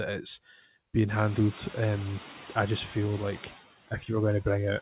that it's being handled. Um, I just feel like if you were going to bring out